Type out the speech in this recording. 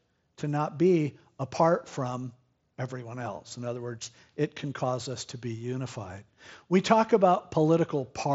to not be apart from everyone else. In other words, it can cause us to be unified. We talk about political